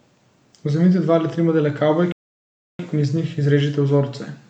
Vzemite dva ali tri modele kavbojk in iz njih izrežite vzorce.